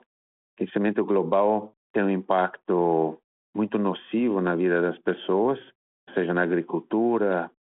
aquecimento global tem um impacto muito nocivo na vida das pessoas, seja na agricultura,